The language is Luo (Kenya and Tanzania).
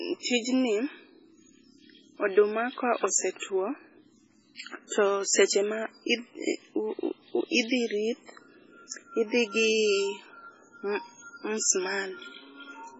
tijni, oduma ka osetuo to seche ma idhi rith, idhi gi musmal.